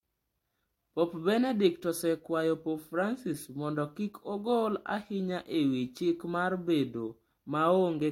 Pop Benedict osekwayo Pop Francis mondo kik ogol ohinga ewi chik mar bedo maonge